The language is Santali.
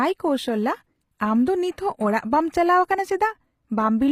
ᱦᱟᱭ ᱠᱳᱥᱟᱞᱭᱟ, ᱟᱢ ᱫᱚ ᱱᱤᱛᱦᱚᱸ ᱚᱲᱟᱜ ᱵᱟᱢ ᱪᱟᱞᱟᱣ ᱟᱠᱟᱱᱟ ᱪᱮᱫᱟᱜ ? ᱵᱟᱢ